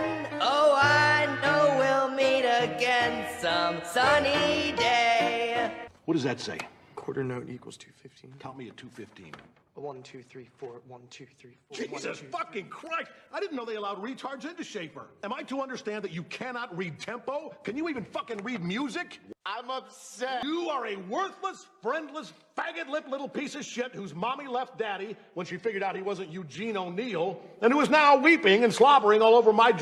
Oh, I know we'll meet again some sunny day. What does that say? Quarter note equals 215. Count me at 215. One, two, three, four. One, two, three, four. Jesus One, two, fucking three. Christ! I didn't know they allowed retards into Shaffer. Am I to understand that you cannot read tempo? Can you even fucking read music? I'm upset. You are a worthless, friendless, faggot-lipped little piece of shit whose mommy left daddy when she figured out he wasn't Eugene O'Neill, and who is now weeping and slobbering all over my